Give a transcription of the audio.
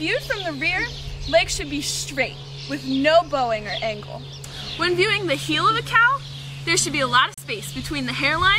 viewed from the rear, legs should be straight with no bowing or angle. When viewing the heel of a cow, there should be a lot of space between the hairline